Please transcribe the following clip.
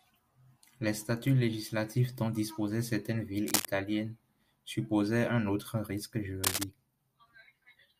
Les statuts législatifs dont disposaient certaines villes italiennes supposaient un autre risque juridique.